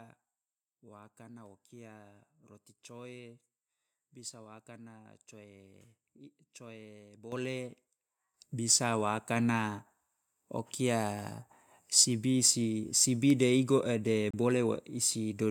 wa akana wo kia, roti coe, bisa wa akana coe bole, bisa wa akana o kia sibi si sibi de igono e de bole wo si dodi